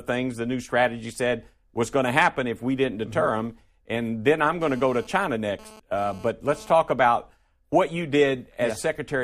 things the new strategy said was going to happen if we didn't deter mm-hmm. them. And then I'm going to go to China next. Uh, but let's talk about what you did as yeah. Secretary